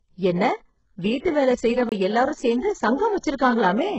என்ன வீட்டு வேலை செய்றவங்க எல்லாரும் சேர்ந்து சங்கம் வச்சிருக்காங்களாமே.